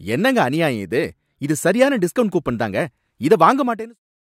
என்னங்க அநியாயம் இது! இது சரியான டிஸ்கவுண்ட் கூப்பன் தாங்க, இத வாங்க மாட்டேன்னு சொன்னா